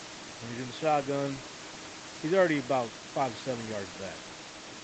when he's in the shotgun, he's already about five to seven yards back.